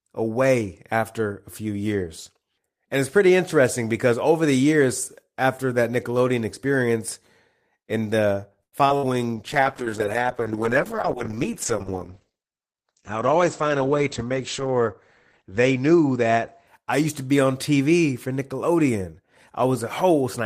away after a few years. And it's pretty interesting because over the years after that Nickelodeon experience, in the following chapters that happened, whenever I would meet someone, I would always find a way to make sure they knew that I used to be on TV for Nickelodeon. I was a host and